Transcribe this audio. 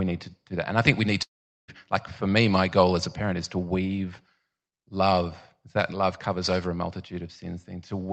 need to do that. And I think we need like for me, my goal as a parent is to weave love. That love covers over a multitude of sins thing. To